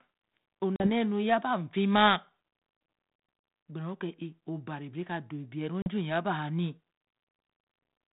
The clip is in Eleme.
o na na nu ye ba nfima. gbere ru ko e ā obari be ka do ebeī re j̄u ya bai ni